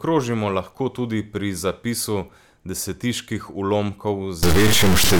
Zaokrožimo lahko tudi pri zapisu desetiških ulomkov z večjim